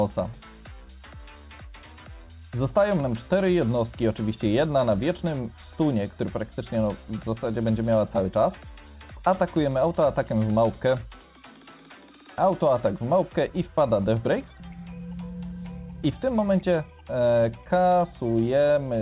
Zostają nam cztery jednostki, oczywiście jedna na wiecznym stunie, który praktycznie no, w zasadzie będzie miała cały czas. Atakujemy autoatakiem w małpkę. Autoatak w małpkę i wpada Death I w tym momencie e, kasujemy